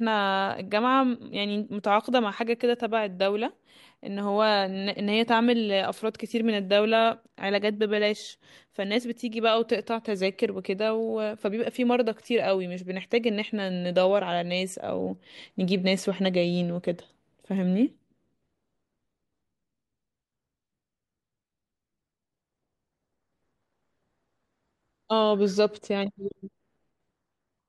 الجامعه م- يعني متعاقده مع حاجه كده تبع الدوله ان هو ان إن هي تعمل افراد كتير من الدوله علاجات ببلاش فالناس بتيجي بقى وتقطع تذاكر وكده و... فبيبقى في مرضى كتير قوي مش بنحتاج ان احنا ندور على ناس او نجيب ناس واحنا جايين وكده فاهمني اه بالظبط يعني